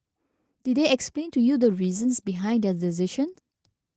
did they explain to you the reasons behind their decision